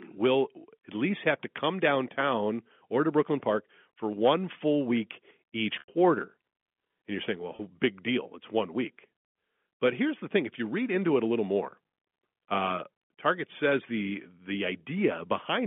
will at least have to come downtown or to Brooklyn Park for one full week each quarter. And you're saying, well, big deal. It's one week. But here's the thing if you read into it a little more, uh, Target says the, the idea behind